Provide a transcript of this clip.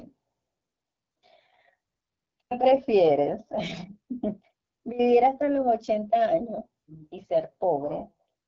¿Qué prefieres? ¿Vivir hasta los 80 años? y ser pobre,